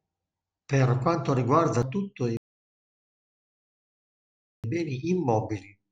Per quanto riguarda soprattutto i beni immobili.